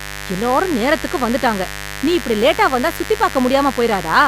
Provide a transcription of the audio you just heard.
எல்லாரும் நேரத்துக்கு வந்திட்டாங்க. நீ இப்படி லேட்டா வந்தா சுத்தி பார்க்க முடியாம போயிறாதா?